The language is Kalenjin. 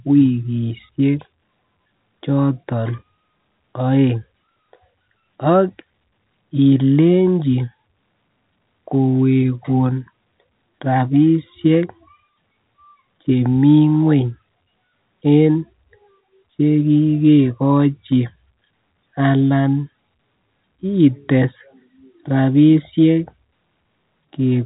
wikishek choton oeng ak ilenji kowekun rabishek chemii ngweny en chekikekochi alan ites rabishek